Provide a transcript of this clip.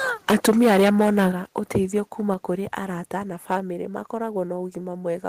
Atumia arĩa monaga ũteithio kuma kũrĩ arata na bamĩrĩ makoragwo na ũgima mwega